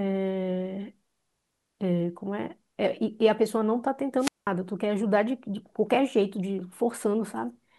é, é, como é? É, e, e a pessoa não está tentando nada. Tu quer ajudar de, de qualquer jeito, de forçando, sabe?